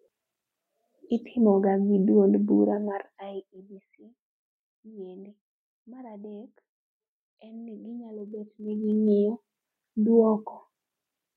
itimo ga gi duond bura mar IEBC . Mar adek en ni ginyalo bet ni ging'iyo dwoko